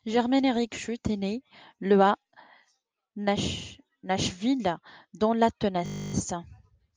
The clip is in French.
Jermaine Eric Shute est né le à Nashville, dans le Tennessee.